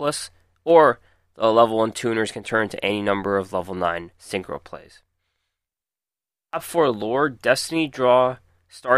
or the level 1 tuners can turn to any number of level 9 synchro plays. Up for Lord, Destiny Draw Star